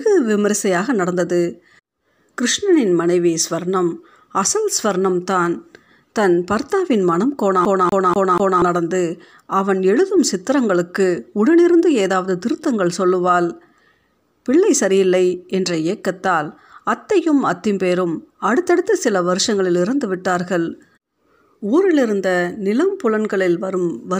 விமரிசையாக நடந்தது கிருஷ்ணனின் மனைவி ஸ்வர்ணம் அசல் ஸ்வர்ணம் தான் தன் பர்த்தாவின் மனம் கோணாமல் நடந்து அவன் எழுதும் சித்திரங்களுக்கு உடனிருந்து ஏதாவது திருத்தங்கள் சொல்லுவாள் பிள்ளை சரியில்லை என்ற இயக்கத்தால் அத்தையும் அத்திம்பேரும் அடுத்தடுத்து சில வருஷங்களில் இருந்து விட்டார்கள் ஊரில் இருந்த நிலம் புலன்களில் வரும்